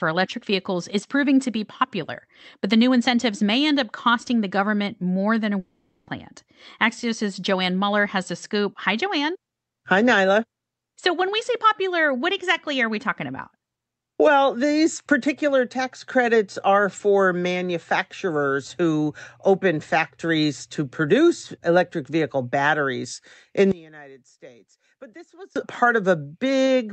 electric vehicles is proving to be popular, but the new incentives may end up costing the government more than planned. Axios's Joann Muller has the scoop. Hi, Joann. Hi, Niala. So, when we say popular, what exactly are we talking about? Well, these particular tax credits are for manufacturers who open factories to produce electric vehicle batteries in the United States. But this was part of a big